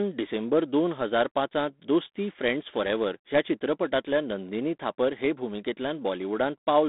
डिसेंबर दोन हजार पांचांत 'दोस्ती फ्रँड्स फॉरएव्हर' ह्या चित्रपटांतल्या नंदिनी थापर हे भुमिकेंतल्यान बॉलिवूडांत पावल